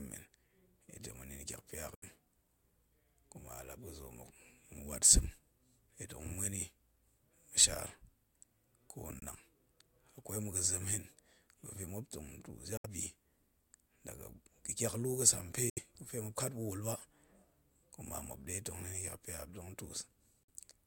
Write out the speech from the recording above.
mmen, manɗe tong manin tyakpya hok yi, kuma la pa zoom muk ma̱ wat sem ɗe tong ma̱ muen yi ma̱sshaar kannang, akwai mazem hen gafe muop tong tuun jabbi daga ga̱ tyak lu gasampe, gafe muop kat pa̱wul ba, kuma muop ɗe tong nin tyakpya yi, muop tong tuus